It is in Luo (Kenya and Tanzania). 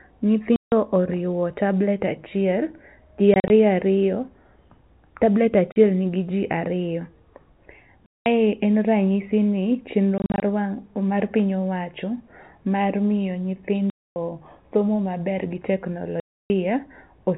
nyithindo oriwo tablet achiel ji ariyoariyo, tablet achiel nigi ji ariyo. Mae en ranyisi ni chienro mar piny owacho mar miyo nyithindo somo maber gi teknolojia